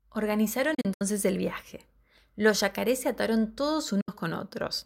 Organizaron entonces el viaje. Los yacarés se ataron todos unos con otros,